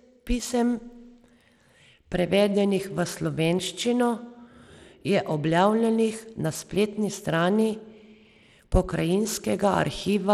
pisem, prevedenih v slovenščino, je objavljenih na spletni strani Pokrajinskega arhiva